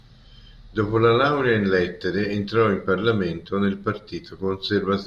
Dopo la laurea in lettere, entrò in Parlamento nel partito conservatore.